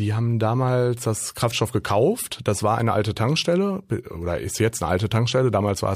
die haben damals das Kraftstoff gekauft. Das war eine alte Tankstelle oder ist jetzt eine alte Tankstelle. Damals war